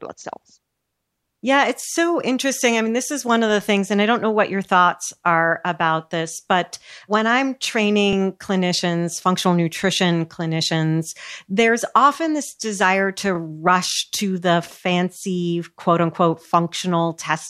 blood cells. Yeah, it's so interesting. I mean, this is one of the things, and I don't know what your thoughts are about this, but when I'm training clinicians, functional nutrition clinicians, there's often this desire to rush to the fancy, quote unquote, functional testing.